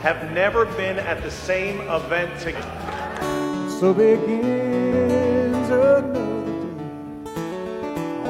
have never been at the same event So begins